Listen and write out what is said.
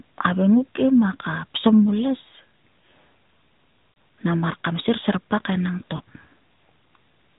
havaing nguk he muaka psom mn les nang mar kam sir serpak enangtok